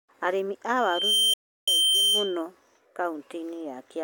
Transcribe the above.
Arĩmi a waru nĩ aingĩ mũno kaunitĩ-inĩ ya